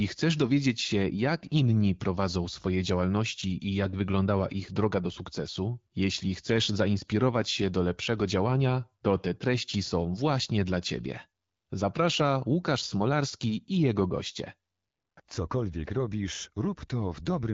chcesz dowiedzieć się, jak inni prowadzą swoje działalności i jak wyglądała ich droga do sukcesu, jeśli chcesz zainspirować się do lepszego działania, to te treści są właśnie dla Ciebie. Zaprasza Łukasz Smolarski i jego goście. Cokolwiek robisz, rób to w dobrym